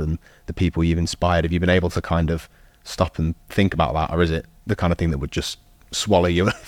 and the people you've inspired. Have you been able to kind of stop and think about that, or is it the kind of thing that would just swallow you if